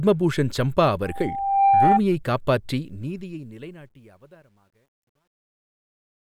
பூஷன் சம்பா அவர்கள், பூமியைக் காப்பாற்றி நீதியை நிலைநாட்டிய அவதாரமாக சிவாஜியைக் கருதுகிறார்.